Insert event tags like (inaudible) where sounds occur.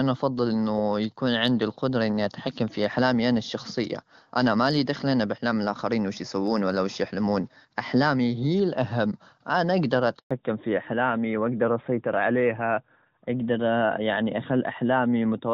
أنا أفضل إنه يكون عندي القدرة إني أتحكم في أحلامي أنا الشخصية. أنا مالي دخل أنا بأحلام الآخرين، وش يسوون؟ ولا وش يحلمون؟ أحلامي هي الأهم. أنا أقدر أتحكم في أحلامي وأقدر أسيطر عليها. أقدر، يعني (hesitation) أخلي أحلامي